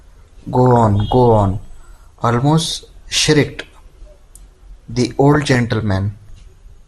‘Go on, go on,’ almost shrieked the old gentleman.